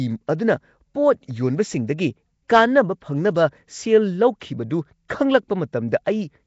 team ꯑꯗꯨꯅ ꯄꯣꯠ ꯌꯣꯟꯕꯁꯤꯡꯗꯒꯤ ꯀꯥꯟꯅꯕ ꯐꯪꯅꯕ ꯁꯦꯜ ꯂꯧꯈꯤꯕꯗꯨ ꯈꯪꯂꯛꯄ ꯃꯇꯝꯗ ꯑꯩ